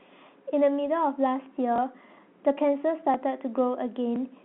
in the middle of last year the cancer started to grow again